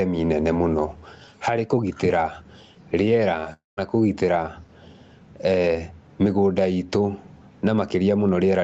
itemi inene mũno harĩ kũgitĩra rĩera kũgitĩra eh mĩgũnda itũ, na makĩria mũno rĩera